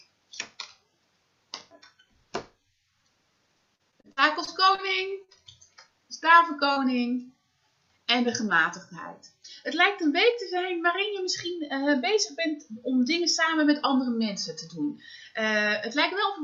een koning, stavenkoning en de gematigdheid. Het lijkt een week te zijn waarin je misschien eh, bezig bent om dingen samen met andere mensen te doen. Eh, het lijkt wel of je